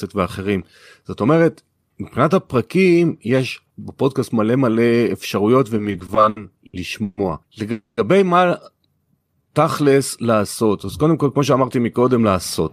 ואחרים זאת אומרת מבחינת הפרקים יש בפודקאסט מלא מלא אפשרויות ומגוון לשמוע לגבי מה תכלס לעשות אז קודם כל כמו שאמרתי מקודם לעשות